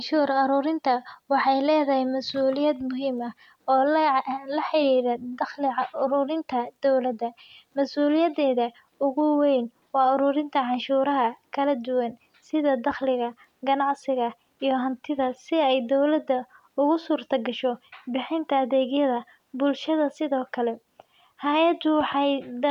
canshuur aruurinta waxay leedahay mas’uuliyado muhiim ah oo la xiriira dakhli ururinta dowladda. Mas’uuliyadeeda ugu weyn waa ururinta canshuuraha kala duwan sida dakhliga, ganacsiga, iyo hantida si ay dowladda ugu suurtagasho bixinta adeegyada bulshada. Sidoo kale, hay’addu waxay